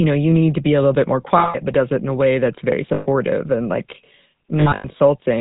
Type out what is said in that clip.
you know you need to be a little bit more quiet but does it in a way that's very supportive and like not insulting